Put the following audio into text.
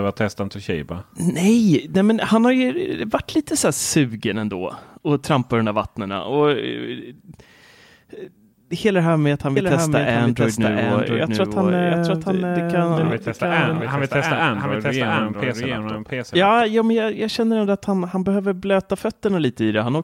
testa en Toshiba. Nej, nej men han har ju varit lite så här sugen ändå och trampar de där vattnen. Och, eh, eh, hela det här med att han vill testa Android nu och jag tror att han eh, det, kan... Han vill, testa han vill testa Android och ge honom en PC-laptop. Ja, ja men jag, jag, känner ändå att han, han behöver blöta fötterna lite i det han